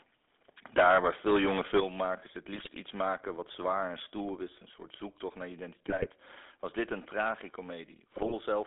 Daar waar veel jonge filmmakers het liefst iets maken wat zwaar en stoer is, een soort zoektocht naar identiteit, was dit een tragicomedie, vol